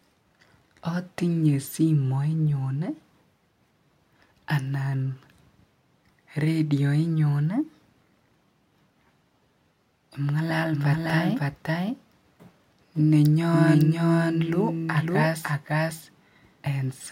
otinye simoit nyuun iih anan radioit nyuun iih pngalal batai nenyolu agaas en